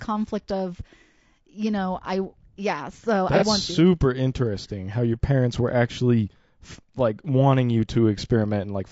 conflict of, you know, I, yeah, so That's I want super interesting how your parents were actually f- like wanting you to experiment and like